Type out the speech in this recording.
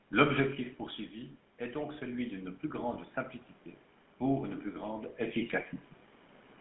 L’objectif poursuivi est donc celui d’une plus grande simplicité, pour une plus grande efficacité.